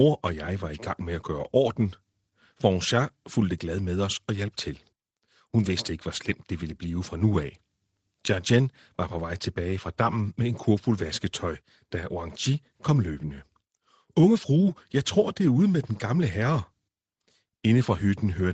Mor og jeg var i gang med at gøre orden. Francia fulgte glad med os og hjalp til. Hun vidste ikke, hvor slemt det ville blive fra nu af. Jiajian var på vej tilbage fra dammen med en kurfuld vasketøj, da Wang kom løbende. Unge frue, jeg tror, det er ude med den gamle herre. Inde fra hytten hørte